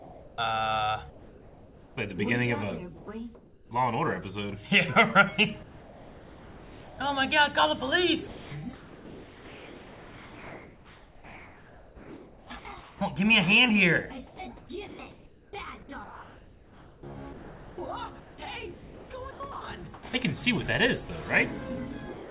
Uh, it's like the beginning of a here, Law and Order episode. Yeah, right. Oh my God! Call the police! this place stinks. Come on, give me a hand here. I said, give it, bad dog. Whoa, hey, what's going on? They can see what that is, though, right?